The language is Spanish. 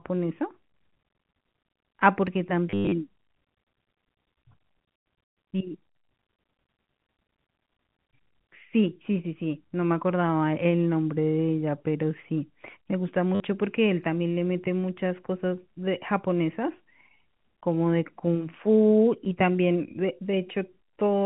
japonesa. Ah, porque también sí, sí, sí, sí, sí, no me acordaba el nombre de ella, pero sí. Me gusta mucho porque él también le mete muchas cosas de japonesas como de kung fu y también, de, de hecho, todo